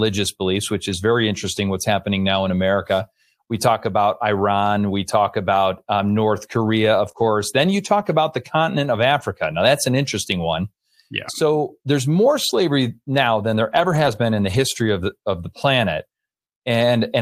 religious beliefs, which is very interesting what's happening now in America. We talk about Iran. We talk about um, North Korea, of course. Then you talk about the continent of Africa. Now, that's an interesting one. Yeah. So there's more slavery now than there ever has been in the history of the, of the planet. And, and